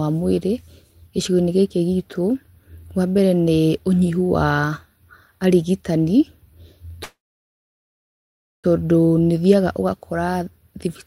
wa mwĩrĩ gĩcigo-inĩ gĩkĩ gitũ, wa mbere nĩ ũnyihu wa arigitani. Tondũ nĩ ũthiaga ũgakora